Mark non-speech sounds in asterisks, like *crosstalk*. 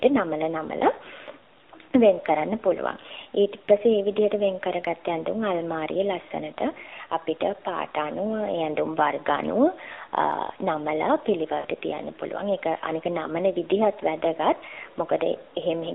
නමලා, නමලා වෙන් කරන්න පුළුවන්. ඊට පස්සේ ඒ විදිහට වෙන් කර්ගත්ත ඇඳුම් අල්මාරියේ ලස්සනට අපිට පාට අනුව, ඒ ඇඳුම් වර්ග අනුව *hesitation* නමලා පිළිවෙලට තියන්න පුළුවන්. ඒක අනික නමන විදිහත් වැදගත්. මොකද *hesitation* එහෙ මෙහෙ